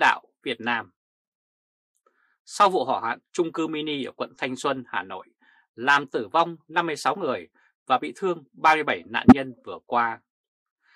đạo Việt Nam. Sau vụ hỏa hoạn trung cư mini ở quận Thanh Xuân, Hà Nội, làm tử vong 56 người và bị thương 37 nạn nhân vừa qua.